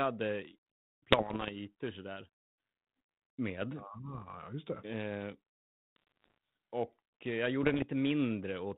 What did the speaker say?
plana ytor sådär med. Ah, ja, just det. Eh, och jag gjorde den lite mindre åt